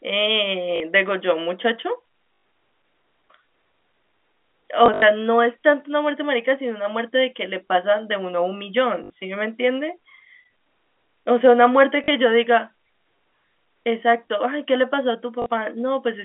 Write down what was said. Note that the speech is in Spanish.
eh, degolló a un muchacho. O sea, no es tanto una muerte marica, sino una muerte de que le pasan de uno a un millón, ¿sí me entiende? O sea, una muerte que yo diga, exacto, ay, ¿qué le pasó a tu papá? No, pues es